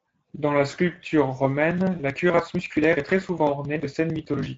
Dans la sculpture romaine, la cuirasse musculaire est très souvent ornée de scènes mythologiques.